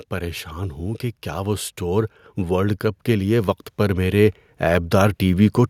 پریشان ہوں کہ کیا وہ اسٹور ورلڈ کپ کے لیے وقت پر میرے عیب دار ٹی وی کو